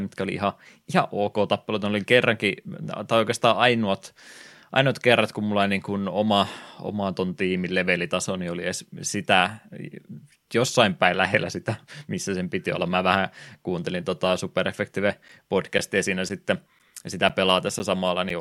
mitkä oli ihan, ihan ok tappelut. Ne oli kerrankin, tai oikeastaan ainoat ainoat kerrat, kun mulla niin kuin oma, oma ton tiimin levelitaso, niin oli edes sitä jossain päin lähellä sitä, missä sen piti olla. Mä vähän kuuntelin tota Super Effective podcastia siinä sitten sitä pelaa tässä samalla, niin